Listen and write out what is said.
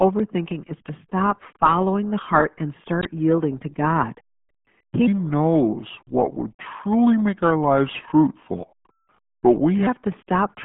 overthinking is to stop following the heart and start yielding to God. He knows what would truly make our lives fruitful, but we have to stop